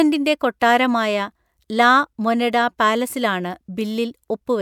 കൊട്ടാരമായ La Moneda പാലസിലാണ് ബില്ലിൽ ഒപ്പുവെച്ചത്.